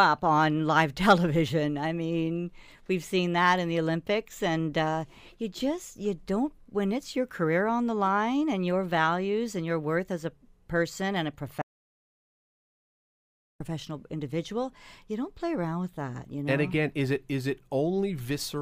up on live television. I mean, we've seen that in the Olympics, and uh, you just you don't when it's your career on the line and your values and your worth as a person and a profess professional individual you don't play around with that you know and again is it is it only visceral